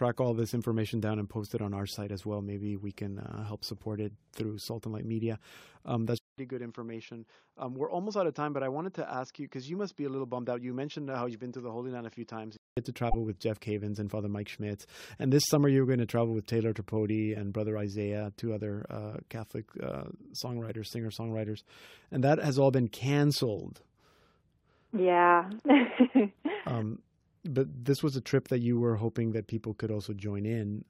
track all this information down and post it on our site as well. Maybe we can uh, help support it through Salt and Light Media. Um, that's really good information. Um, we're almost out of time, but I wanted to ask you because you must be a little bummed out. You mentioned how you've been to the Holy Land a few times and you get to travel with Jeff Cavins and Father Mike Schmitz. And this summer you're going to travel with Taylor Tripodi and Brother Isaiah, two other uh, Catholic uh, songwriters, singer songwriters. And that has all been canceled yeah. um, but this was a trip that you were hoping that people could also join in.